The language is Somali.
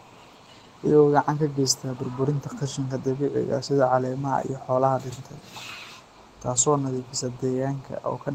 iyagoo gacan ka geysta burburinta qashinka dabiiciga ah sida caleemaha iyo xoolaha dhintay, taasoo nadiifisa deegaanka oo ka